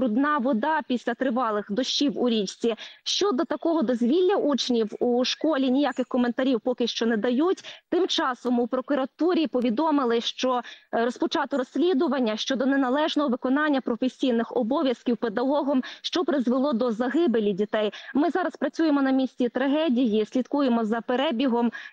брудна вода після тривалих дощів у річці. Щодо такого дозвілля учнів у школі ніяких коментарів поки що не дають. Тим часом у прокуратурі повідомили, що е, розпочато розслідування щодо неналежного виконання професійних обов'язків педагогом, що призвело до загибелі дітей. Ми зараз працюємо на місці трагедії, слідкуємо за перебігом